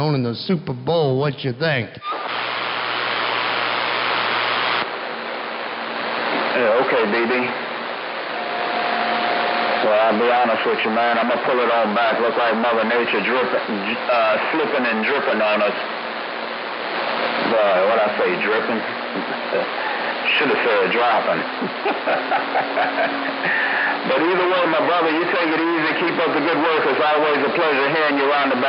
owning the Super Bowl. What you think? Yeah, okay, BB. Well, I'll be honest with you, man. I'm going to pull it on back. Look like Mother Nature dripping, uh, slipping and dripping on us uh, what I say, dripping. Should have said dropping. but either way, my brother, you take it easy. Keep up the good work. It's always a pleasure hearing you around the